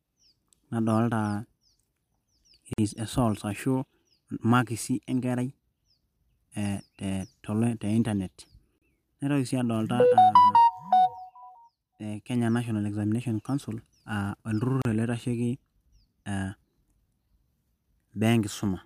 Nadolta esol. Ashu makisi enkerai eh te Internet. Naitoki si adolta ah Kenya National Examinations Council ,ah olturrur ele oitasheki ah mbaa enkisuma.